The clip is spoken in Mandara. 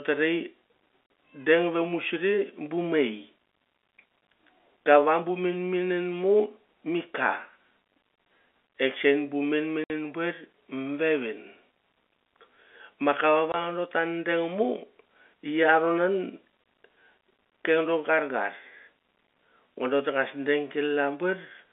ta rei, deng vamsuri bu mei, kava bu menmenen mo mi ka, e kesen bu menmenem buer mi vevin. Ma kavava ngodo ta deng mo i aron an ke ngodo gargar, ngodor tangas deng kel- la buer